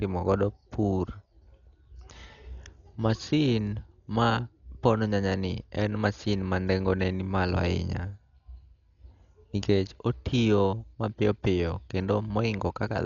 timogodo pur. Masin ma pono nyanya ni en masin ma nengone ni malo ahinya, nikech otiyo mapiyo piyo kendo moingo kaka